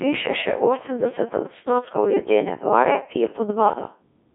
napiše še osemdeset odstotkov ledene gore, ki je pod vodo.